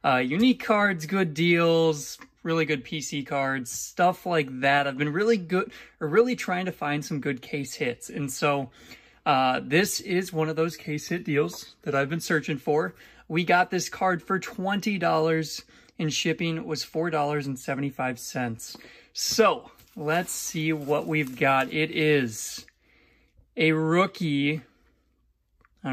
uh, unique cards, good deals, really good PC cards, stuff like that. I've been really good, or really trying to find some good case hits. And so uh, this is one of those case hit deals that I've been searching for. We got this card for $20 and shipping was $4.75. So let's see what we've got. It is a rookie. I don't